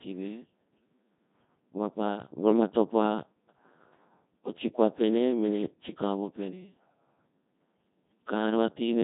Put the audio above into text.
tive. Voa pa vamatopo o kua pene mene kauvo pene. Ka ar vati